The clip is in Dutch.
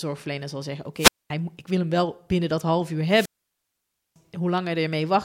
zorgverlener zal zeggen: Oké, hij, ik wil hem wel binnen dat half uur hoe langer je ermee wacht,